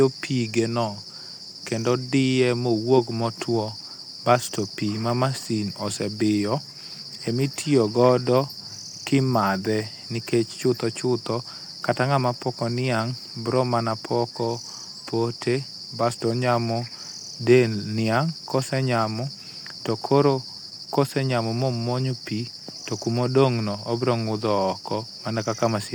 pigeno kendo diye mowuog motwo basto pi ma masin osebiyo ema itiyo godo ka imadhe nikech chutho chutho kata ng'ama poko niang' biro mana poko pote basto onyamo dend niang' ka osenyamo to koro kosenyamo momuonyo pi to kuma odong' no obiro ng'udho oko mana kaka masin